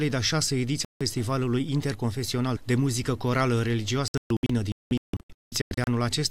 de-a șase ediții Festivalului Interconfesional de Muzică Corală Religioasă Lumină din Lumină. Ediția de anul acesta